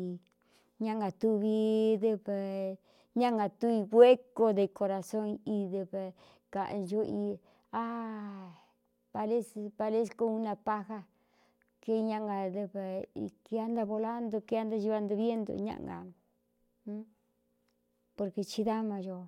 ñá ngātuvi dɨv ñá ngātui guéeco de corason idɨv kaꞌncu parezco una paja ke ña nadɨvkiantavolá nto kiantáɨva ntɨ̄vié nto ñána porke ti dáma ño